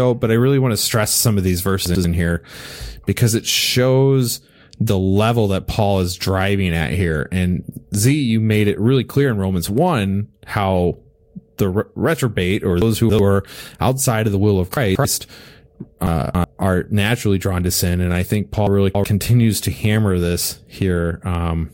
show, but I really want to stress some of these verses in here because it shows the level that Paul is driving at here. And Z, you made it really clear in Romans 1 how the re- reprobate or those who are outside of the will of Christ uh, are naturally drawn to sin. And I think Paul really continues to hammer this here. Um,